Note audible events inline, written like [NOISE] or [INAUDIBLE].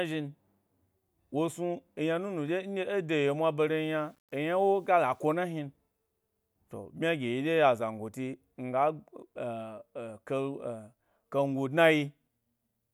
le zhin wo, snu yna nunu dye nɗye e da ye’o mwa bare myna eyna wo gala ko na hnin to, ɓmya gi ɗye ya zangoti miga [HESITATION] hengu dna yi,